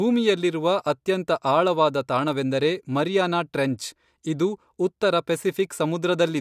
ಭೂಮಿಯಲ್ಲಿರುವ ಅತ್ಯಂತ ಆಳವಾದ ತಾಣವೆಂದರೆ ಮರಿಯಾನಾ ಟ್ರೆಂಚ್ ಇದು ಉತ್ತರ ಪೆಸಿಫಿಕ್ ಸಮುದ್ರದಲ್ಲಿದೆ